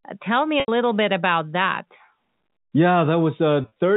tell me little bit about that yeah that was uh,